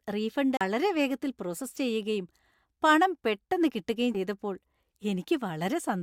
refund വളരെ വേഗത്തിൽ process ചെയ്യുകയും പണം പെട്ടന്ന് കിട്ടുകയും ചെയ്തപ്പോൾ എനിക്ക് വളരെ